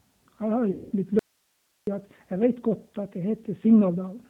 Jeg har litt at Jeg vet godt at det heter Signaldalen.